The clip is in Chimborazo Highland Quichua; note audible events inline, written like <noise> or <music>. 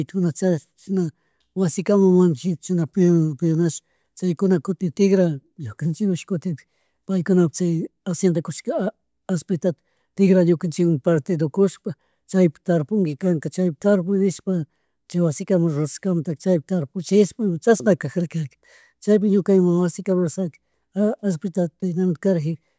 wawitukunata charish chishna wasi kamamun chishna peo- peonash chaykunakutin tigra ñukanchikmun kutintik paykunapuk chay acienda kushka <hesitation> allpitata tigra ñukanchik mun partido kushpa chaypi tarpungui kaka chaypi tarpuy nishpa chay wasi kamak rurashkamuntaka chay tarpuchishpa chashna kajarkaka <noise> chaypi ñuka ima wasi kamak shaki allpita <unintelligible> karajika